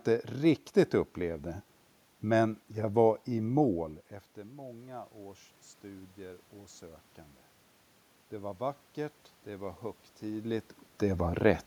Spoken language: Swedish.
inte riktigt upplevde, men jag var i mål efter många års studier och sökande. Det var vackert, det var högtidligt, det var